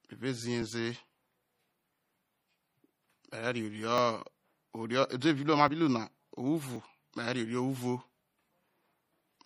me ue zibe ze mere re ore o evao udhevie iruo no ma biru na owuuou mere re ore owuvou